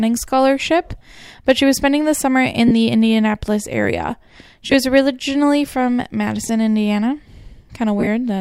scholarship, but she was spending the summer in the Indianapolis area. She was originally from Madison, Indiana. Kind of weird that